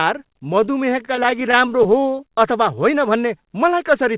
अनार मधुमेहका लागि राम्रो हो अथवा होइन भन्ने मलाई कसरी